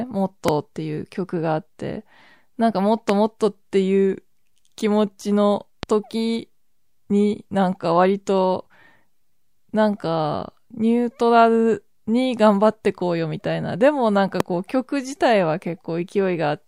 もっとっていう曲があって、なんかもっともっとっていう気持ちの時になんか割となんか、ニュートラルに頑張ってこうよみたいな。でもなんかこう曲自体は結構勢いがあっ